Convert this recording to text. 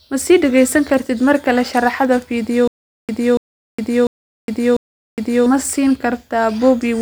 Ma sii dhageysan kartid markale sharraxaadda Fiidiyowga, ma siin kartaa Bobi